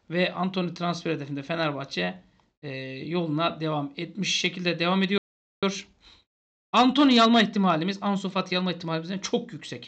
ve Antony transfer hedefinde Fenerbahçe e, yoluna devam etmiş şekilde devam ediyor. Antony alma ihtimalimiz, Ansu Fati alma ihtimalimizden çok yüksek.